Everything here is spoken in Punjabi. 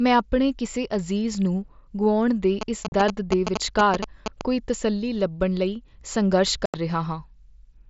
ਮੈਂ ਆਪਣੇ ਕਿਸੇ ਅਜ਼ੀਜ਼ ਨੂੰ ਗੁਆਉਣ ਦੇ ਇਸ ਦਰਦ ਦੇ ਵਿਚਕਾਰ ਕੋਈ ਤਸੱਲੀ ਲੱਭਣ ਲਈ ਸੰਘਰਸ਼ ਕਰ ਰਿਹਾ ਹਾਂ।